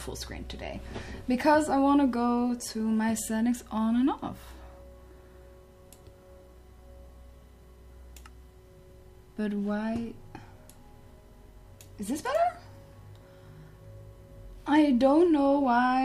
full screen today because I want to go to my settings on and off. But why is this better? I don't know why